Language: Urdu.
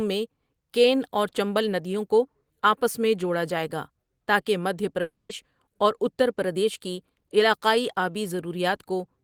میں، کین اور چمبل ندیوں کو آپس میں جوڑا جائے گا تاکہ مدھیہ پردیش اور اتر پردیش کی علاقائی آبی ضروریات کو